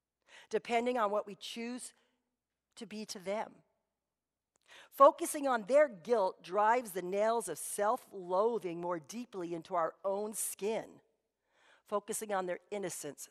depending on what we choose to be to them. Focusing on their guilt drives the nails of self loathing more deeply into our own skin. Focusing on their innocence